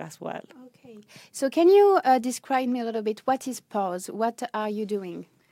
as well. Okay. So can you uh, describe me a little bit what is Pause? What are you doing?